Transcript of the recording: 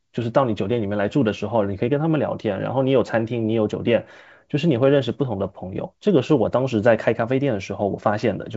就是到你酒店里面来住的时候，你可以跟他们聊天，然后你有餐厅，你有酒店，就是你会认识不同的朋友。这个是我当时在开咖啡店的时候我发现的，就